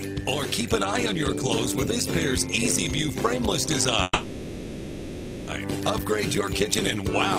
Or keep an eye on your clothes with this pair's Easy View frameless design. Upgrade your kitchen and wow